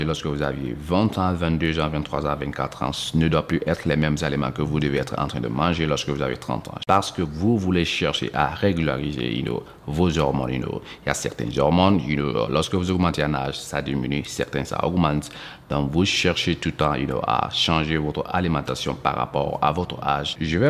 lorsque vous aviez 20 ans, 22 ans, 23 ans, 24 ans ne doivent plus être les mêmes aliments que vous devez être en train de manger lorsque vous avez 30 ans. Parce que vous voulez chercher à régulariser vos hormones. Il y a certaines hormones, lorsque vous augmentez en âge, ça diminue, certaines ça augmente. Donc vous cherchez tout le temps à changer votre alimentation par rapport à votre âge. Je vais